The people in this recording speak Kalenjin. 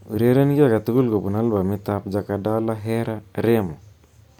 Ureren ki akatugul kobun albumitab Jakadala Hera Remo